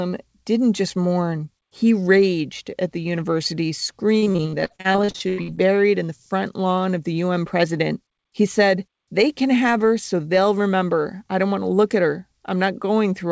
didn't just mourn. He raged at the university, screaming that Alice should be buried in the front lawn of the UN president. He said, They can have her so they'll remember. I don't want to look at her. I'm not going through